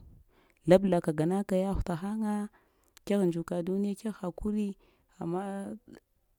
lablaka gana gaka yaghw tahaŋa, kegh dzuka duniyana? Kegh hakuri?